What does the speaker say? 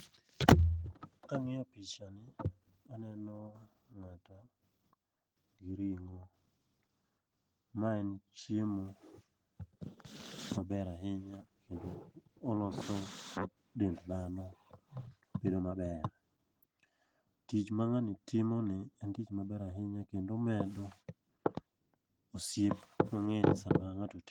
Kang'iyo pichani, aneno ng'ato gi ring'o. Ma en chiemo maber ahinya kendo oloso dend dhano bedo maber. Tich ma ng'ani timoni en tich maber ahinya kendo omedo osiep mang'eny sama ng'ato